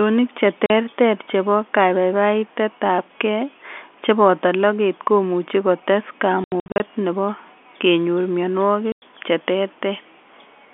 cheterter chebo kabaibaitetabge cheboto loget komuchi kotes kamuget nebo kenyor mionwogik cheterter